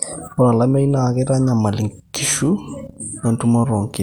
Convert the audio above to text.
ore olameyu naa keitanyamal inkushu we entumoto oonkiri